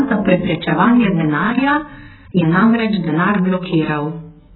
za preprečevanje denarja je namreč denar blokiral.